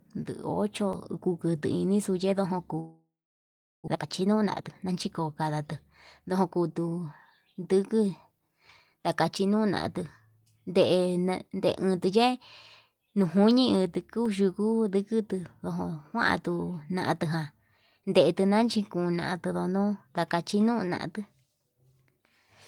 nde ocho kukutu inixo yendon jonkuu nankachi nunatu nachiko kadatu, ndojontu nduku ndakachi no natu ndena ndenuu tuu yee noni iti kuu yuku ndikutu ujun kuando natujan ndentu nachi kuu nunatu nuu ndakachi no natuu.